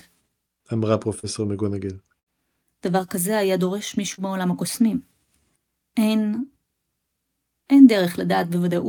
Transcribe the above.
אמרה פרופסור מגונגל. דבר כזה היה דורש מישהו מעולם הקוסמים. אין אין דרך לדעת בוודאות,